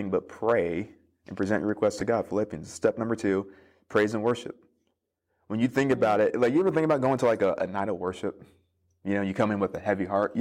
but pray and present your request to God. Philippians. Step number two, praise and worship. When you think about it, like you ever think about going to like a, a night of worship? You know, you come in with a heavy heart. You